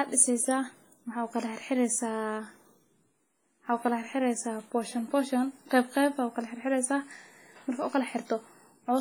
aa diseysaah maxaa u kala xirxireysaah portion portion qeb qeb aa ukala xirxireysaah, marka ukalaxirxirto cowska